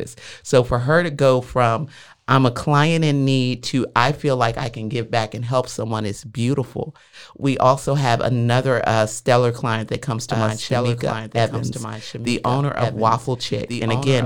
So for her to go from I'm a client in need to I feel like I can give back and help someone It's beautiful. We also have another uh, stellar client that comes to mind, Shamika Evans, the owner of Waffle Chick. And again,